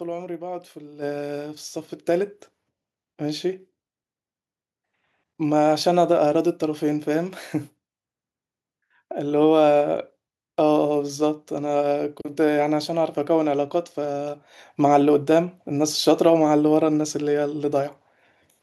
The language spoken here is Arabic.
طول عمري بقعد في ال- في الصف التالت ماشي ما عشان أد- أراضي الطرفين فاهم اللي هو اه آه، آه، بالظبط انا كنت يعني عشان اعرف اكون علاقات ف مع اللي قدام الناس الشاطرة ومع اللي ورا الناس اللي هي اللي ضايعة